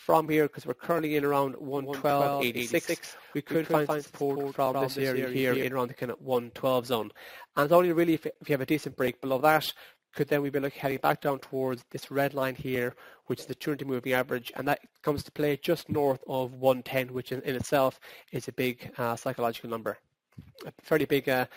from here because we're currently in around 11286 we could find some support from this area here in around the kind of 112 zone. And it's only really if, if you have a decent break below that could then we be looking heading back down towards this red line here, which is the 200 moving average, and that comes to play just north of 110, which in, in itself is a big uh, psychological number, a fairly big, uh,